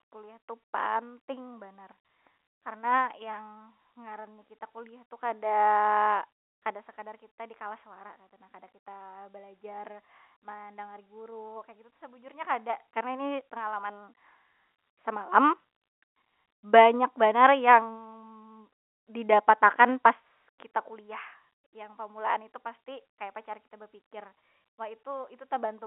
kuliah tu panting banar, karena yang ngarannya kita kuliah tu kada, kada sakadar kita di kalas wara kaytu nah. Kada kita balajar mandangari guru kaya gitu tu sabujurnya kada. Karna ini pengalaman semalam, banyak banar yang didapat akan pas kita kuliah. Yang pamulaan itu pasti kayapa cara kita bapikir? Ma itu, itu tabantu